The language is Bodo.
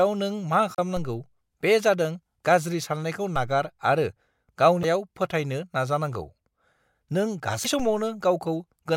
नों मा खालामनांगौ बे जादों गाज्रि साननायखौ नागार आरो गावनि सायाव फोथायनो जागायनांगौ। नों गासै समावनो गावखौ